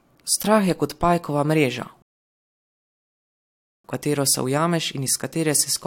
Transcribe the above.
Strah je kot pajkova mreža, v katero se ujameš in iz katere se